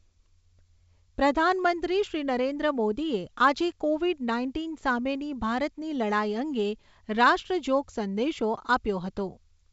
પ્રધાનમંત્રી શ્રી નરેન્દ્ર મોદીએ આજે કોવિડ નાઇન્ટીન સામેની ભારતની લડાઈ અંગે રાષ્ટ્રજોગ સંદેશો આપ્યો હતો.